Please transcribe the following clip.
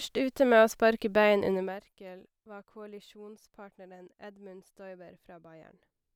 Først ute med å sparke bein under Merkel var koalisjonspartneren Edmund Stoiber fra Bayern.